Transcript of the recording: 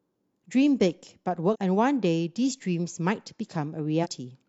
dream big but work and one day these dreams might become a reality